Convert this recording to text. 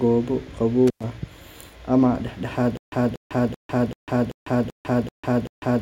goobo qabow ama dhexdhexaad